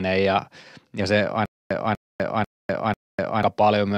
ja, ja se ainakin aika paljon